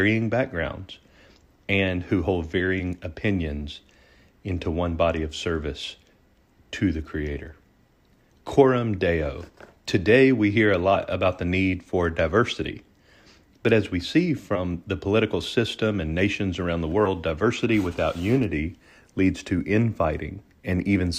varying backgrounds and who hold varying opinions into one body of service to the Creator. Coram Deo. Today we hear a lot about the need for diversity. But as we see from the political system and nations around the world, diversity without unity leads to infighting and even